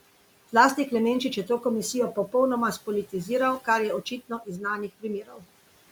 Zlasti Klemenčič je to komisijo popolnoma spolitiziral, kar je očitno iz znanih primerov.